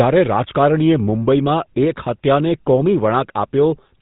જ્યારે રાજકારણીએ મુંબઈમાં એક હત્યાને કોમી વળાંક આપ્યો